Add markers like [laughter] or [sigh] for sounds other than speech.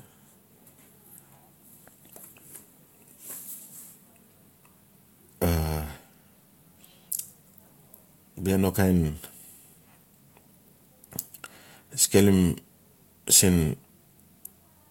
[hesitation] a [noise] bia no kind skelim. siin